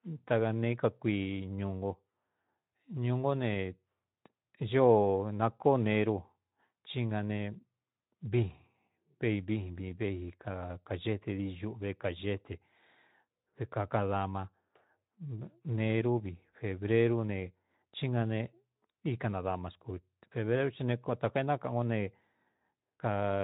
taneí kakui ñuu no ñūu nkó ne ñoo nakóō neru í na ne vin véi viin vin véꞌi kakaxete di ñuꞌve kaxete dɨ kakadama nerúvi fēbrerú ne í na ne íkanadamascu febreru ta kainákaꞌn ó ne